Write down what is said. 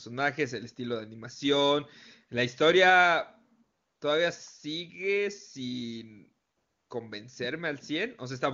personajes, el estilo de animación. La historia todavía sigue sin convencerme al 100. O sea, está